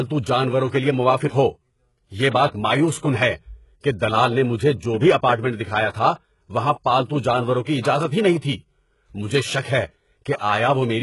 پالتو جانوروں کے لیے موافق ہو۔ یہ بات مایوس کن ہے کہ دلال نے مجھے جو بھی اپارٹمنٹ دکھایا تھا وہاں پالتو جانوروں کی اجازت ہی نہیں تھی۔ مجھے شک ہے کہ آیا وہ میری